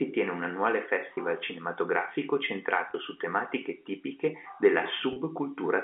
tiene un annuale festival cinematografico centrato su tematiche tipiche della subcultura